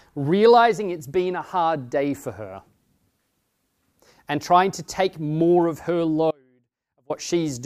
realizing it's been a hard day for her and trying to take more of her load what she's